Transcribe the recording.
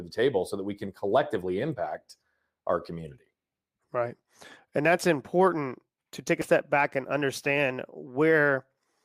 the table so that we can collectively impact our community. Right. And that's important to take a step back and understand where